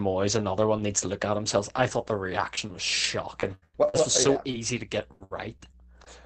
Moyes, another one, needs to look at himself. I thought the reaction was shocking. Well, this well, was so yeah. easy to get right.